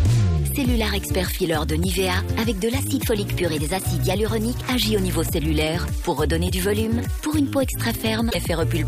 Cellular Expert Filler de Nivea avec de l'acide folique pur et des acides hyaluroniques agit au niveau cellulaire pour redonner du volume, pour une peau extra ferme effet repulpant